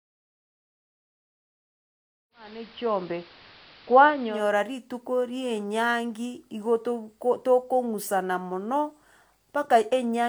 aria gusii, gok tokogenda tomane chiombe, kwanyora rituko ria enyangi igo togo tokong'usana mono mpaka enyangi